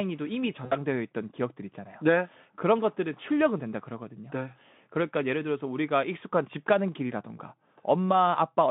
다행히도 이미 저장되어 있던 기억들 있잖아요. 네. 그런 것들은 출력은 된다 그러거든요. 네. 그러니까 예를 들어서 우리가 익숙한 집 가는 길이라던가 엄마 아빠